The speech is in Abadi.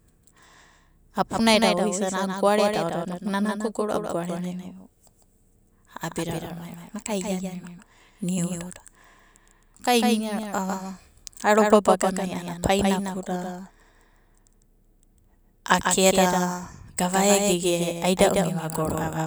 apunai da voisana goareda aodadai inoku nana goarenai a'adida ro'a amai ro'ava iani ro'ava niuda. Inokai imia ro'ava a'a roba baganai a'ana painapuda, akeda, gava egege aida'una evago ro'ava